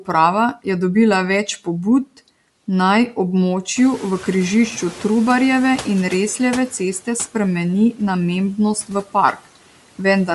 uprava je dobila več pobud, naj območju v križišču Trubarjeve in Resljeve ceste spremeni namembnost v park, vendar